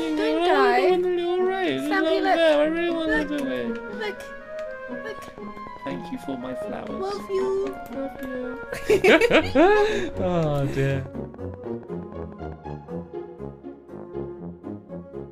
fishing game. Don't die. I won the little race. Sammy, look. There. I really wanted look, to win. Look, look. Thank you for my flowers. Love you. Love you. oh dear.